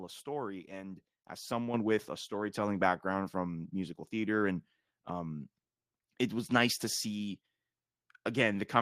a story. And as someone with a storytelling background from musical theater and um, it was nice to see again the